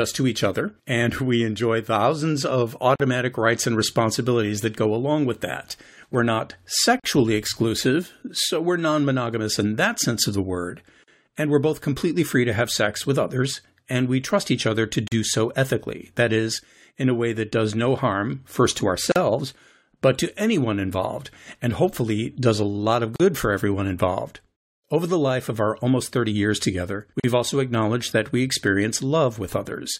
just to each other, and we enjoy thousands of automatic rights and responsibilities that go along with that. We're not sexually exclusive, so we're non monogamous in that sense of the word, and we're both completely free to have sex with others and we trust each other to do so ethically, that is, in a way that does no harm, first to ourselves, but to anyone involved, and hopefully does a lot of good for everyone involved. Over the life of our almost 30 years together, we've also acknowledged that we experience love with others,